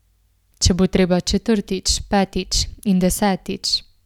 Če bo treba četrtič, petič in desetič!